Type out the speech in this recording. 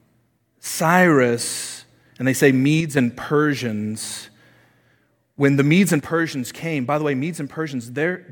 Cyrus, and they say Medes and Persians, when the Medes and Persians came, by the way, Medes and Persians, their,